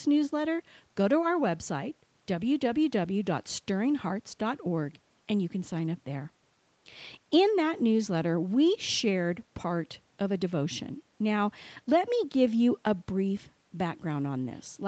newsletter, go to our website, www.stirringhearts.org, and you can sign up there. In that newsletter, we shared part of a devotion. Now, let me give you a brief background on this.